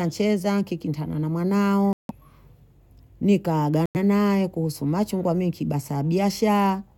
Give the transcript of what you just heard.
ncheza nkinkitana na mwanao, nikaaga naye kuhusu machungwa mi nkibasaha biashaya